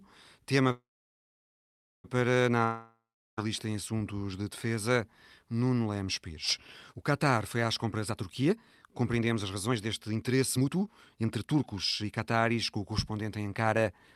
tema para análise especialista em assuntos de defesa, Nuno Lemos Pires. O Qatar foi às compras à Turquia, Compreendemos as razões deste interesse mútuo entre turcos e cataris com o correspondente em Ankara,